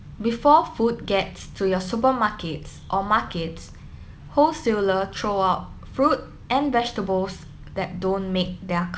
before food gets to your supermarkets or markets wholesaler throw out fruit and vegetables that don't make their